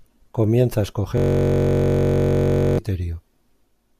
comienza a escoger criterio.